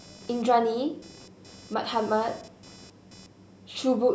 Indranee Mahatma